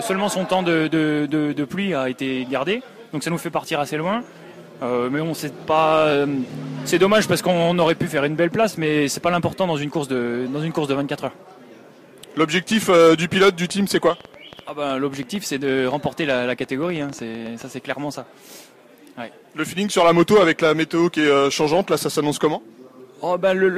seulement son temps de, pluie a été gardé donc ça nous fait partir assez loin. Euh, mais on sait pas. Euh, c'est dommage parce qu'on aurait pu faire une belle place, mais c'est pas l'important dans une course de dans une course de 24 heures. L'objectif du pilote du team, c'est quoi ah ben, l'objectif c'est de remporter la, catégorie. Hein. C'est ça, c'est clairement ça. Le feeling sur la moto avec la météo qui est euh, changeante, là, ça s'annonce comment Oh ben le,